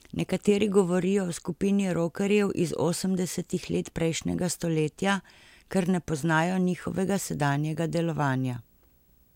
Nekateri govorijo o skupini rokerjev iz osemdesetih let prejšnjega stoletja, ker ne poznajo njihovega sedanjega delovanja.